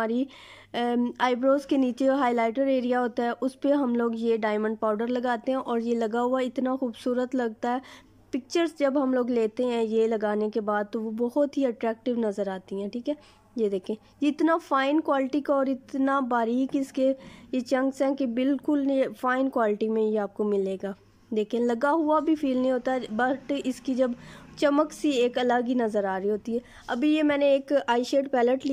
हमारी आईब्रोज़ के नीचे हाइलाइटर एरिया होता है उस पर हम लोग ये डायमंड पाउडर लगाते हैं और ये लगा हुआ इतना खूबसूरत लगता है पिक्चर्स जब हम लोग लेते हैं ये लगाने के बाद तो वो बहुत ही अट्रैक्टिव नज़र आती हैं ठीक है ये देखें ये इतना फ़ाइन क्वालिटी का और इतना बारीक इसके ये चंक्स हैं कि बिल्कुल फ़ाइन क्वालिटी में ये आपको मिलेगा देखें लगा हुआ भी फील नहीं होता बट इसकी जब चमक सी एक अलग ही नज़र आ रही होती है अभी ये मैंने एक आई शेड पैलेट